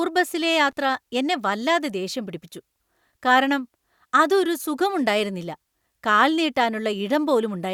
ബസിലെ യാത്ര എന്നെ വല്ലാതെ ദേഷ്യം പിടിപ്പിച്ചു , കാരണം അത് ഒരു സുഖമുണ്ടായിരുന്നില്ല, കാല്‍ നീട്ടാനുള്ള ഇടം പോലും